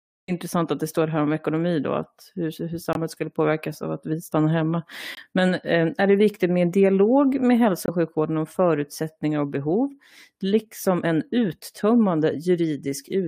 intressant att det står här om ekonomi då, att hur, hur samhället skulle påverkas av att vi stannar hemma. Men eh, är det viktigt med dialog med hälso och sjukvården om förutsättningar och behov, liksom en uttömmande juridisk